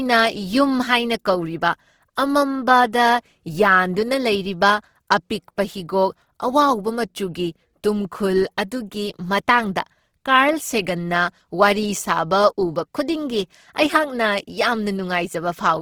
ꯌꯨꯝ ꯍꯥꯏꯅ ꯀꯧꯔꯤꯕ ꯑꯃꯝꯕꯗ ꯌꯥꯟꯗꯨꯅ ꯂꯩꯔꯤꯕ ꯑꯄꯤꯛꯄ ꯍꯤꯒꯣꯛ ꯑꯋꯥꯎꯕ ꯃꯆꯨꯒꯤ ꯇꯨꯝꯈꯨꯜ ꯑꯗꯨꯒꯤ ꯃꯇꯥꯡꯗ ꯀꯥꯔ꯭ꯜ ꯁꯦꯒꯟꯅ ꯋꯥꯔꯤ ꯁꯥꯕ ꯎꯕ ꯈꯨꯗꯤꯡꯒꯤ ꯑꯩꯍꯥꯛꯅ ꯌꯥꯝꯅ ꯅꯨꯡꯉꯥꯏꯖꯕ ꯐꯥꯎꯏ